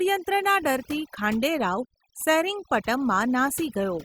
ષડ્યંત્રના ડરથી, ખાંડે રાવ સેરિંગપટમમાં નાસી ગયો.